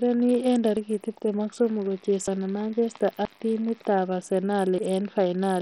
eng tarik tiptem ak somok kochesani manchesta ak timit ab arsenali eng fainali